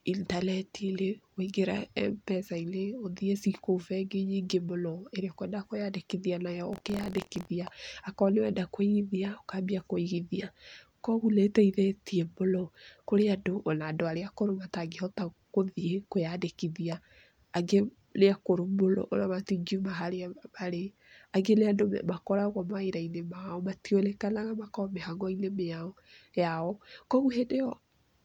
intaneti-inĩ waingĩra M-Pesa ũthií ciĩ kou nyingĩ mũno, ĩrĩa ũkwenda kwĩyandĩkithia nayo ũkeyandĩkithiia, o korwo nĩ ũrenda kũigithia, ũkambia kũigithia, koguo nĩ teithĩtie mũno kũrĩ andũ, o na andũ aria akũrũ matangĩhota gũthiĩ kwĩandĩkithia. Angĩ nĩ akũrũ mũno, o na matingiuma harĩa marĩ, angĩ nĩ andũ makoragwo mawĩra-inĩ mao, mationekaga makoragwo mĩhang'o-inĩ yao, koguo hĩndĩ ĩyo